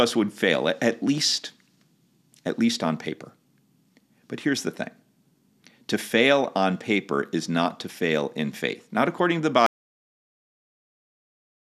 us would fail at least at least on paper. But here's the thing. To fail on paper is not to fail in faith, not according to the Bible,